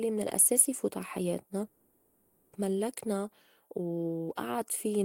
من الأساس يفوت عا حياتنا تملّكنا وئعد فينا